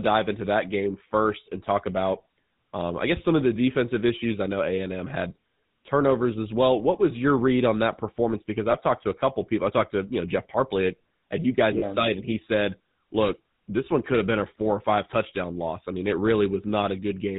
dive into that game first and talk about, um, I guess, some of the defensive issues. I know A&M had turnovers as well. What was your read on that performance? Because I've talked to a couple people. I talked to you know Jeff Tarpley at, at you guys' site, and he said, "Look, this one could have been a four or five touchdown loss. I mean, it really was not a good game